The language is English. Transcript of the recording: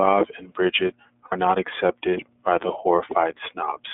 Flav and Brigitte not accepted by the horrified snobs.